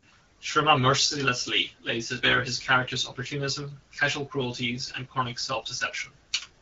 Schwimmer mercilessly lays bare his character's opportunism, casual cruelties, and chronic self-deception.